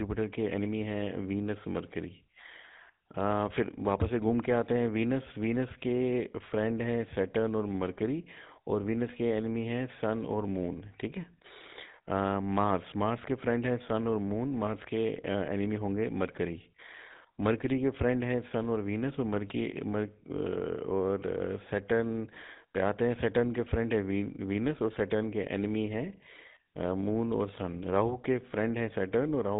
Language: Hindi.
जुपिटर के एनिमी हैं वीनस मरकरी फिर वापस से घूम के आते हैं वीनस वीनस के फ्रेंड हैं सैटर्न और मरकरी और वीनस के एनिमी हैं सन और मून ठीक है मार्स मार्स के फ्रेंड हैं सन और मून मार्स के एनिमी होंगे मरकरी मरकरी के फ्रेंड हैं सन और वीनस और मरकी मर और सैटर्न पे आते हैं सैटर्न के फ्रेंड है वीनस और सैटर्न के एनिमी हैं मून और सन राहु के फ्रेंड है सैटर्न और राहु